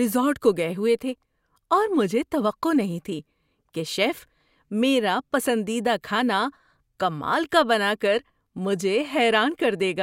Resort کو گئے ہوئے تھے اور مجھے توقع نہیں تھی کہ شیف میرا پسندیدہ کھانا کمال کا بنا کر مجھے حیران کر دے گا۔